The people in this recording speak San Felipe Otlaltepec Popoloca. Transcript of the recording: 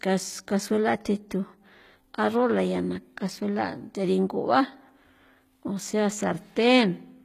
casuela thintho arrola yana cazuela teringo b'a osea sarten